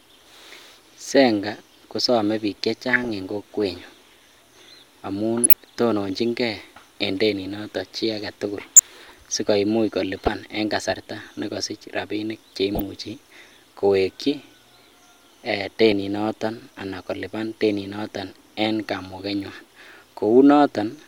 Zanka kosome biik chechang en kokwenyon amun tononching'e en teninoton chii aketukul sikomuch koliban en kasarta nekosich rabinik cheimuchi kowekyi teninoton anan koliban teninoton en kamukenywan, kounoton ii